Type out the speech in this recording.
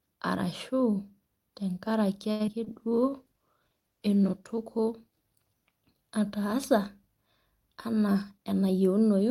arashu tenkaraki ake duo enotoko ataasa anaa enayieunoyu